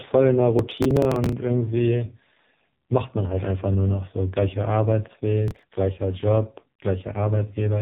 voll in der Routine und irgendwie macht man halt einfach nur noch so gleicher Arbeitsweg, gleicher Job, gleicher Arbeitgeber